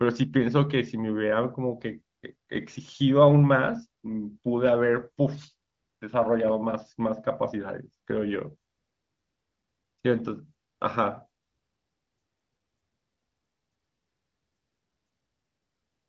pero sí pienso que si me hubieran como que e- exigido aún más, mm, pude haber, puf, desarrollado más, más capacidades, creo yo. Sí, entonces, ajá.